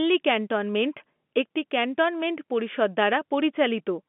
Delhi cantonment একটি cantonment পরিষদ দ্বারা পরিচালিত।